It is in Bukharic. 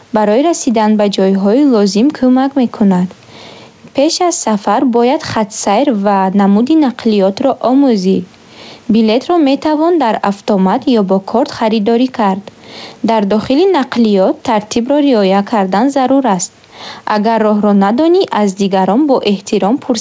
барои расидан ба ҷойҳои лозим кӯмак мекунад. Пеш аз сафар бояд хатсайр ва намуди нақлиётро омӯзӣ. Билетро метавон дар автомат ё бо корт харидорӣ кард. Дар дохили нақлиёт тартибро риоя кардан зарур аст. Агар роҳро надонӣ, аз дигарон бо эҳтиром